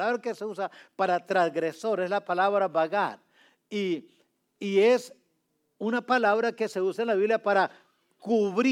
palabra que se usa para transgresor es la palabra vagar. Y, y es una palabra que se usa en la Biblia para cubrir.